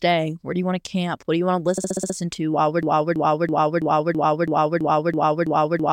stay? Where do you want to camp? What do you want to listen to while we're